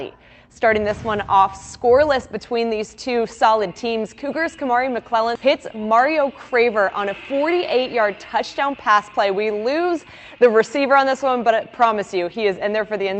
Starting this one off scoreless between these two solid teams, Cougars Kamari McClellan, hits Mario Craver on a 48-yard touchdown pass play. We lose the receiver on this one, but I promise you, he is in there for the end